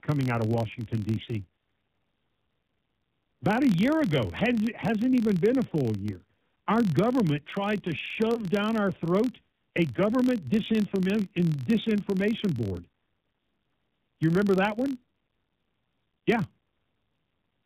coming out of Washington, D.C. About a year ago, has, hasn't even been a full year, our government tried to shove down our throat a government disinformation, disinformation board. You remember that one? Yeah.